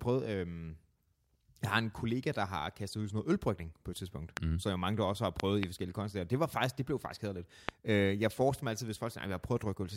prøvet... Øh, jeg har en kollega, der har kastet ud sådan noget ølbrygning på et tidspunkt, mm. så jeg mange, der også har prøvet i forskellige konstnere. Det var faktisk, det blev faktisk hederligt. Øh, jeg forestiller mig altid, hvis folk siger, at jeg har prøvet at drikke øl, så